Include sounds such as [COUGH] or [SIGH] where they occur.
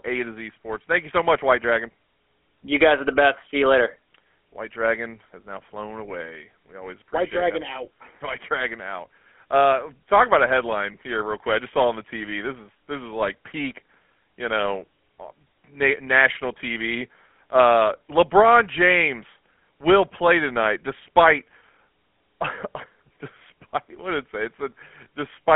A to Z Sports. Thank you so much, White Dragon. You guys are the best. See you later. White Dragon has now flown away. We always appreciate White Dragon him. out. [LAUGHS] White Dragon out. Uh, talk about a headline here, real quick. I just saw on the TV. This is this is like peak, you know, na- national TV. Uh, LeBron James will play tonight, despite [LAUGHS] despite [LAUGHS] what did it say? It said despite